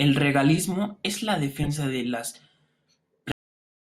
El regalismo es la defensa de las prerrogativas